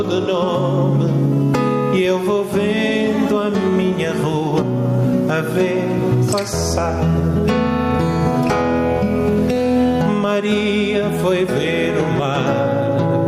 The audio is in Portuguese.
de nome e eu vou vendo a minha rua a ver passar. Maria foi ver o mar.